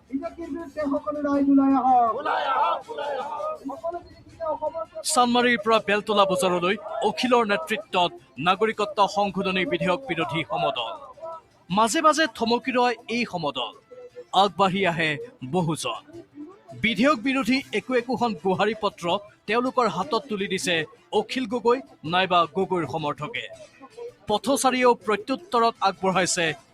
চানমাৰীৰ পৰা বেলতলা বজাৰলৈ অখিলৰ নেতৃত্বত নাগৰিকত্ব সংশোধনী বিধেয়ক বিৰোধী সমদল মাজে মাজে থমকি ৰয় এই সমদল আগবাঢ়ি আহে বহুজন বিধেয়ক বিৰোধী একো একোখন গুহাৰি পত্ৰ তেওঁলোকৰ হাতত তুলি দিছে অখিল গগৈ নাইবা গগৈৰ সমৰ্থকে পথচাৰীয়েও প্ৰত্যুত্তৰত আগবঢ়াইছে